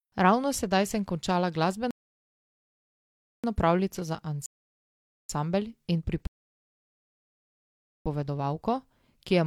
Ravno sedaj sem končala glasbeno pravljico za ansambel in pripovedovalko, ki je